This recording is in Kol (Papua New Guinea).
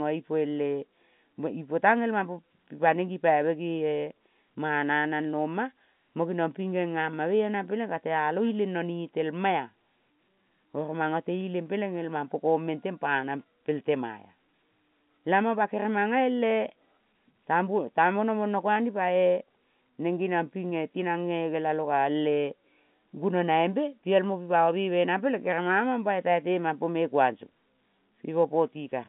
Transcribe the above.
ipo ele, ipo tang ele mampo pa neng gipaive ge-e mana nang noma mo geniong ping genga ma me anang peleng katealong ileng na netelma-a-oro manga te ileng peleng el mampo kong meng teng panang pel tema-a. Lamang pa kere mang ele tambuol, tambona mona kuang ning pae neng geniong pinge, ti nange gelalo gale gunonaimbe piel mo pi pamo beve nang peleng keremang mam bai tai temampo me kuang song ipo poti kari.